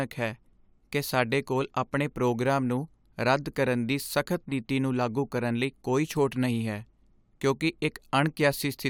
ਹੈ ਕਿ ਸਾਡੇ ਕੋਲ ਆਪਣੇ ਪ੍ਰੋਗਰਾਮ ਨੂੰ ਰੱਦ ਕਰਨ ਦੀ ਸਖਤ ਨੀਤੀ ਨੂੰ ਲਾਗੂ ਕਰਨ ਲਈ ਕੋਈ ਛੋਟ ਨਹੀਂ ਹੈ, ਕਿਉਂਕਿ ਇੱਕ ਅਣਕਿਆਸੀ ਸਥਿਤੀ